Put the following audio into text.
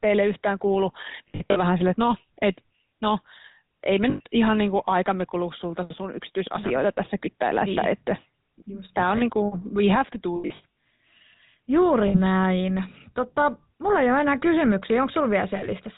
teille yhtään kuulu, niin sitten on vähän silleen, että no, et, no, ei me ihan niin kuin aikamme kulu sulta sun yksityisasioita no. tässä kyttäillä, niin. että, että tämä on niin kuin, we have to do this. Juuri näin. Totta, mulla ei ole enää kysymyksiä, onko sulla vielä siellä listassa?